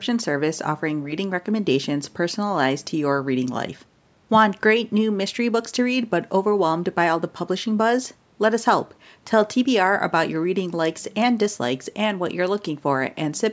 service offering reading recommendations personalized to your reading life. Want great new mystery books to read but overwhelmed by all the publishing buzz? Let us help. Tell TBR about your reading likes and dislikes and what you're looking for, and sit